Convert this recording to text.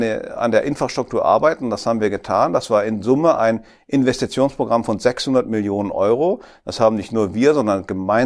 eine, an der Infrastruktur arbeiten. Das haben wir getan. Das war in Summe ein Investitionsprogramm von 600 Millionen Euro. Das haben nicht nur wir, sondern gemeinsam